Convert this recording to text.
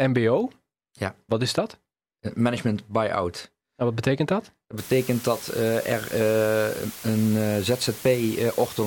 MBO. Ja. Wat is dat? Management buyout. En wat betekent dat? Dat betekent dat er een uh, ZZP-orthodontist